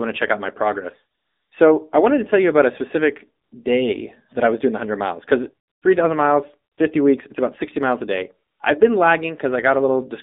want to check out my progress. So I wanted to tell you about a specific day that I was doing the 100 miles because 3,000 miles, 50 weeks, it's about 60 miles a day. I've been lagging because I got a little discouraged